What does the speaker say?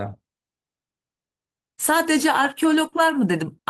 Sadece arkeologlar mı dedim?